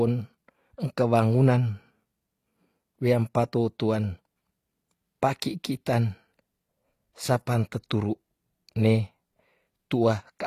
siwon engke wangunan weam patou tuan, paki kitan, sapan teturu neh tua ka